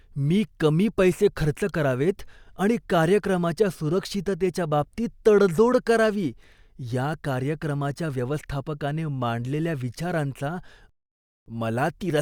मी कमी पैसे खर्च करावेत आणि कार्यक्रमाच्या सुरक्षिततेच्या बाबतीत तडजोड करावी या कार्यक्रमाच्या व्यवस्थापकाने मांडलेल्या विचारांचा मला